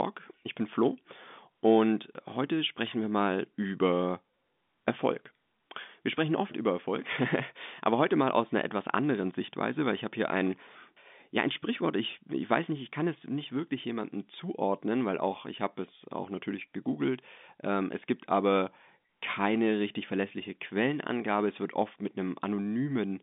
Talk. Ich bin Flo und heute sprechen wir mal über Erfolg. Wir sprechen oft über Erfolg, aber heute mal aus einer etwas anderen Sichtweise, weil ich habe hier ein ja, ein Sprichwort, ich, ich weiß nicht, ich kann es nicht wirklich jemandem zuordnen, weil auch, ich habe es auch natürlich gegoogelt. Ähm, es gibt aber keine richtig verlässliche Quellenangabe. Es wird oft mit einem anonymen